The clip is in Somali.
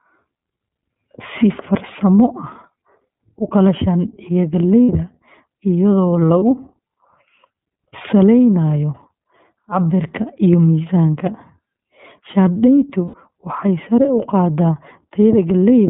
si farsamo ah u kala shaandheeya galleyda iyadoo lagu saleynayo cabbirka iyo miisaanka. Shaandhayntu waxay sare u qaaddaa tayada galleyda,